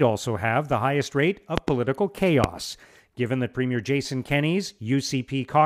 also have the highest rate of political chaos given that Premier Jason Kenney's UCP